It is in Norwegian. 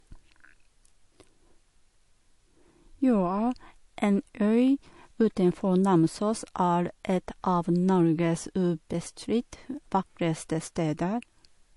Jøa, en øy utenfor Namsos, er et av Norges ubestridt vakreste steder.